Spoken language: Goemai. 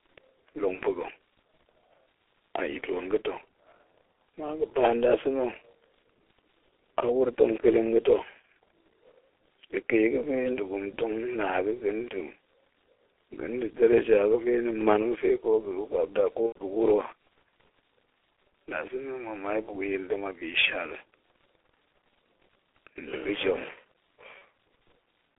long pa̱ga̱ a yit loom ga̱ ta̱, ama ga̱ ba nda sa̱na̱ a wuro tong ka teng ga̱ ta̱, ga̱ ke ga̱fe nda̱ gurum tong na ga̱ ga̱ndibi daraja, ko mau ga̱fe ga̱ ga̱ kwap da ko ga̱ wuro? Nda sa̱na̱ ma̱ mai buk yira ndibi shal, nda̱ ga̱ jin